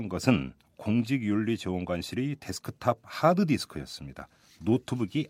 것은 공직윤리지원관실의 데스크탑 하드디스크였습니다. 노트북이